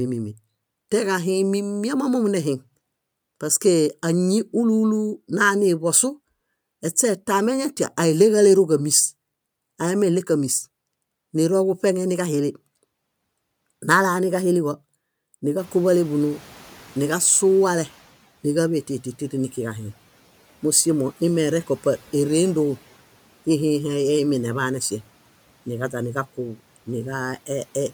mími. Teġahiin min míamamom nehiŋ paske áñi úlu úlu naniḃosu, eśetã meñatia, aiɭeġarelo ġámis. Aemeɭe kámis, niro ġuṗeŋe niġahili, nalaa niġahiliġo, niġakuḃale búnoo, niġasu wale niíġaḃe títitiri nikiġahiin. Músimo imerẽko par ére éndoon ihĩihe eimineḃaan eŝe. Niġaźaniġakub, niġaa e-